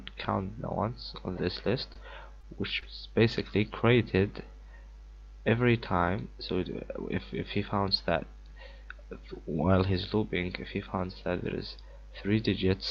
would count the ones on this list which is basically created every time so if, if he finds that while he's looping if he finds that there is three digits